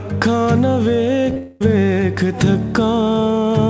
ਅੱਖਾਂ ਨਾ ਵੇਖ ਵੇਖ ਥੱਕਾਂ